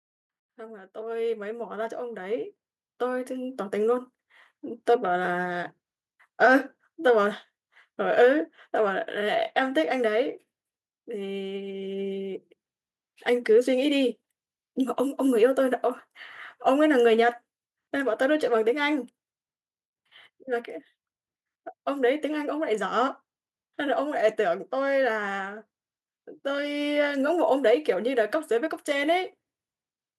Không là tôi mới mỏ ra cho ông đấy. Tôi thì tỏ tình luôn. Tôi bảo là ơ, tôi bảo rồi ừ, tôi bảo là, em thích anh đấy. Thì anh cứ suy nghĩ đi. Nhưng mà ông ông người yêu tôi đã ông, ông ấy là người Nhật. Nên bọn tôi nói chuyện bằng tiếng Anh. Nhưng Là cái, ông đấy tiếng Anh ông lại dở. Nên là ông lại tưởng tôi là tôi ngưỡng mộ ông đấy kiểu như là cấp dưới với cấp trên ấy.